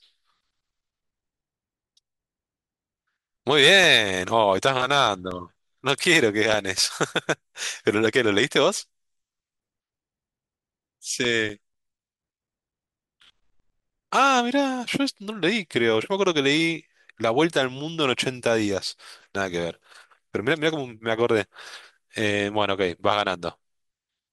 Muy bien. Oh, estás ganando. No quiero que ganes. ¿Pero lo que lo leíste vos? Sí. Ah, mirá, yo esto no lo leí, creo. Yo me acuerdo que leí La Vuelta al Mundo en 80 días. Nada que ver. Pero mirá, mirá cómo me acordé. Eh, bueno, ok, vas ganando.